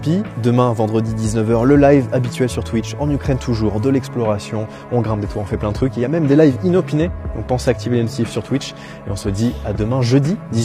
Tipeee. Demain, vendredi 19h, le live habituel sur Twitch, en Ukraine toujours, de l'exploration, on grimpe des toits, on fait plein de trucs. Il y a même des lives inopinés, donc pensez à activer les notifs sur Twitch. Et on se dit à demain jeudi 18h.